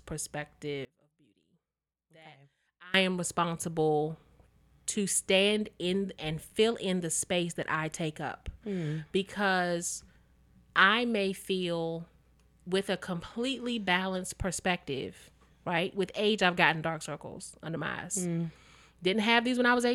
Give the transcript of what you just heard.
perspective of beauty. That okay. I am responsible to stand in and fill in the space that I take up mm. because I may feel with a completely balanced perspective, right? With age, I've gotten dark circles under my eyes. Mm. Didn't have these when I was